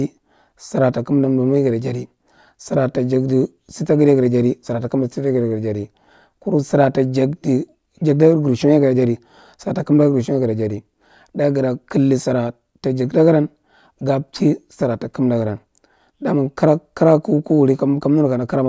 sara ta kamda malmang ye gada jadi. Sara ta jagda state nga gada jadi, sara ta kamda state nga ye gada jadi. Kuru sara ta jagdagar gar shang ye gada jadi, sara ta kamdagir gar shang ye gada jadi. Dayi gada kaldi sara ta jangda garan ga mchi sara ta kamdagaran. Dama kira kig- kig wuri kamda nu kana kara